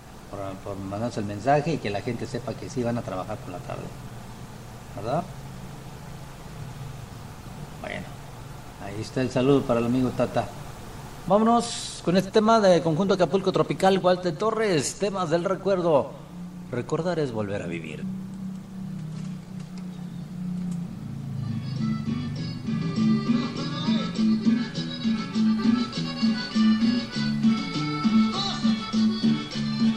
por, mandarnos el mensaje y que la gente sepa que sí van a trabajar con la tarde. ¿Verdad? Bueno, ahí está el saludo para el amigo Tata. Vámonos con este tema de Conjunto Acapulco Tropical, Walter Torres, temas del recuerdo. Recordar es volver a vivir.